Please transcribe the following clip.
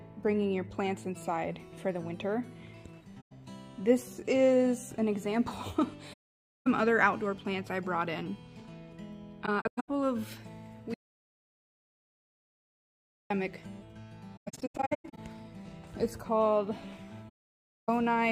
bringing your plants inside for the winter. This is an example. some other outdoor plants I brought in. Uh, a couple of systemic pesticide. It's called Bonide